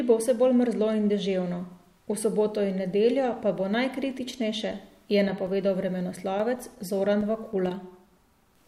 bo vse bolj mrzlo in deževno, v soboto in nedeljo pa bo najkritičnejše, je napovedal vremenoslovec Zoran Vakula.